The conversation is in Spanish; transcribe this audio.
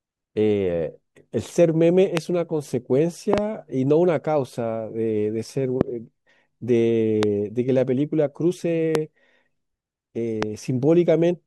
eh, el ser meme es una consecuencia y no una causa de, de ser, eh, de, de que la película cruce eh, simbólicamente